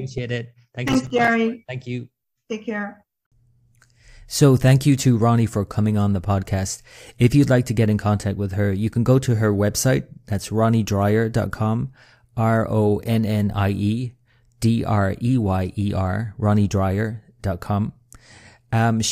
Appreciate it. Thank thanks, you so Gary. Much. Thank you. Take care. So, thank you to Ronnie for coming on the podcast. If you'd like to get in contact with her, you can go to her website. That's ronniedreyer.com, R O N N I E D R E Y E R, Ronnie Dreyer, um,